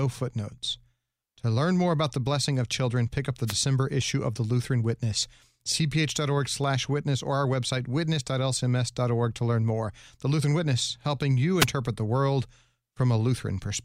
footnotes. To learn more about the blessing of children, pick up the December issue of the Lutheran Witness cph.org slash witness or our website witness.lcms.org to learn more. The Lutheran Witness, helping you interpret the world from a Lutheran